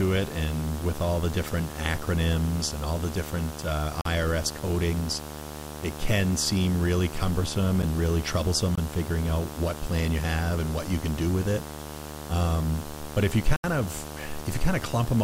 to it, and with all the different acronyms and all the different uh, IRS codings, it can seem really cumbersome and really troublesome in figuring out what plan you have and what you can do with it. Um, but if you kind of if you kind of clump them